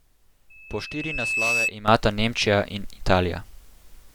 Po štiri naslove imata Nemčija in Italija.